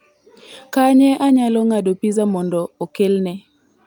kanye anyalo ng'ado pizza mondo okelne